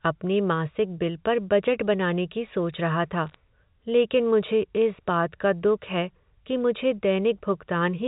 अपने मासिक बिल पर बजट बनाने की सोच रहा था, लेकिन मुझे इस बात का दुख है कि मुझे दैनिक भुगतान ही